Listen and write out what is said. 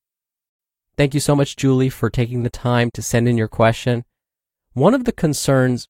Thank you so much, Julie, for taking the time to send in your question. One of the concerns